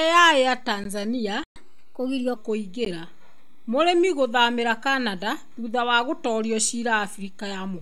ya Air Tanzania kũgirio kũingĩra: Mũrĩmi gũthaamĩra Canada thutha wa gũtoorio cira Abirika ya